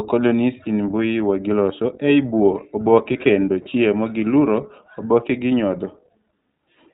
colonies ie mbuyi ma giloso ei buo oboke kendo chiemo gi luro oboke gi nyodho